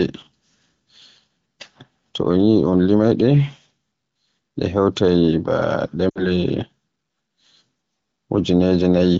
to unyi un limaay ɗe, ɗe hewtay ba ɗemle ujineje nayi